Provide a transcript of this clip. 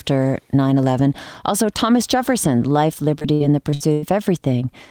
after 9 11. Also, Thomas Jefferson, Life, Liberty, and the Pursuit of Everything